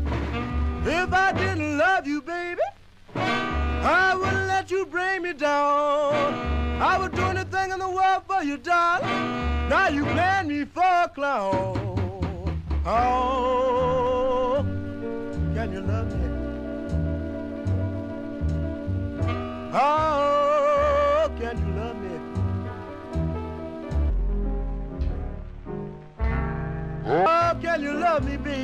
If I didn't love you, baby, I wouldn't let you bring me down. I would do anything in the world for you, darling. Now you plan me for a clown. Oh, can you love me? Oh, can you love me? Oh, can you love me,